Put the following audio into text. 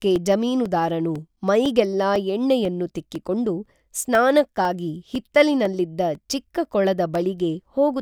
ಜಮೀನುದಾರನು ಮೈಗೇಲ್ಲಾ ಎಣ್ಣೆಯನ್ನು ತಿಕ್ಕಿಕೊಂಡು ಸ್ನಾನಕ್ಕಾಗಿ ಹಿತ್ತಲಿನಲ್ಲಿದ್ದ ಚಿಕ್ಕ ಕೊಳದ ಬಳಿಗೆ